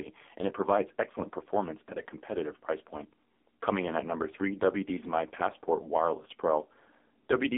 and it provides excellent performance at a competitive price point. Coming in at number 3, WD's My Passport Wireless Pro. WD's